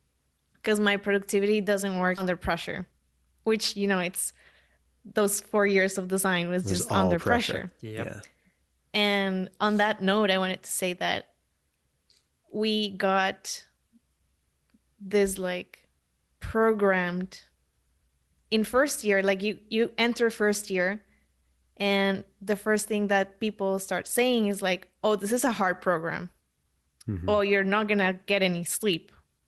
because my productivity doesn't work under pressure, which you know it's those four years of design was, was just under pressure. pressure. Yep. Yeah. And on that note, I wanted to say that we got this like programmed in first year, like you you enter first year, and the first thing that people start saying is like, "Oh, this is a hard program. Mm-hmm. Oh, you're not gonna get any sleep.